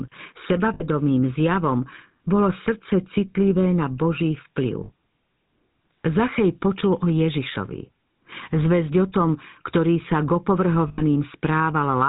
sebavedomým zjavom bolo srdce citlivé na Boží vplyv. Zachej počul o Ježišovi – Zväzť o tom, ktorý sa k opovrhovaným správal